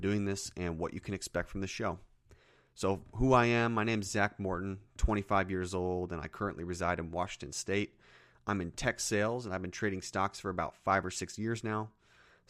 doing this, and what you can expect from the show. So, who I am, my name is Zach Morton, 25 years old, and I currently reside in Washington State. I'm in tech sales, and I've been trading stocks for about five or six years now.